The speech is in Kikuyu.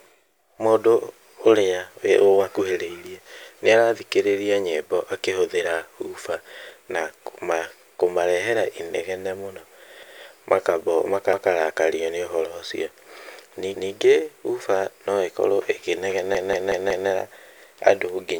mũndũ ũrĩa akuhĩrĩirie nĩarathikĩrĩria nyĩmbo akĩhũthĩra hoofer na kũmarehere inegene mũno makarakario nĩ ũhoro ũcio, ningĩ hoofer noĩkorwe ũkĩnegenera andũ nginya